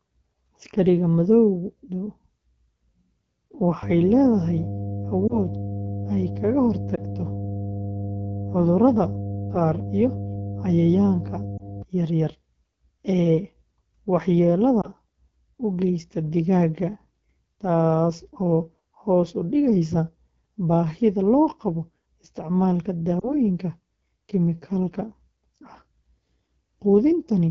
askari madowdu waxay leedahay awood ay kaga hortagto cudurrada qaar iyo cayayaanka yaryar ee waxyeellada u geysta digaaga, taas oo hoos u dhigaysa baahida loo qabo isticmaalka daawooyinka kimikalka ah. Quudintani